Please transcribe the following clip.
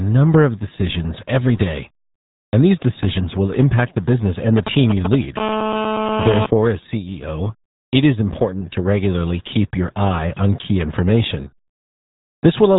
number of decisions every day, and these decisions will impact the business and the team you lead. Therefore, as CEO, it is important to regularly keep your eye on key information. This will